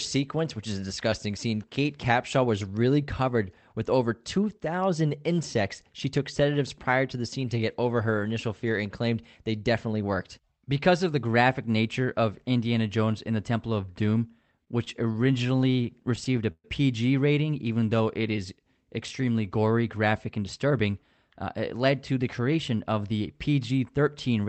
sequence, which is a disgusting scene, Kate Capshaw was really covered with over 2,000 insects. She took sedatives prior to the scene to get over her initial fear and claimed they definitely worked. Because of the graphic nature of Indiana Jones in the Temple of Doom, which originally received a PG rating, even though it is extremely gory, graphic, and disturbing, uh, it led to the creation of the PG 13